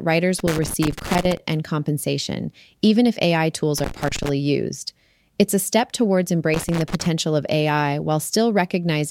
writers will receive credit and compensation, even if AI tools are partially used. It's a step towards embracing the potential of AI while still recognizing